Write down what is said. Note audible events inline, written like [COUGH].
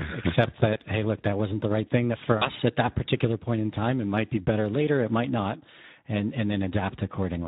except [LAUGHS] that, hey, look, that wasn't the right thing. That for us at that particular point in time, it might be better later, it might not, and and then adapt accordingly.